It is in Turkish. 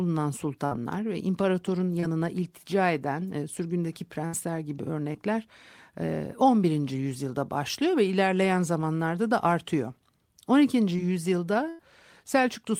bulunan sultanlar ve imparatorun yanına iltica eden e, sürgündeki prensler gibi örnekler e, 11. yüzyılda başlıyor ve ilerleyen zamanlarda da artıyor. 12. yüzyılda Selçuklu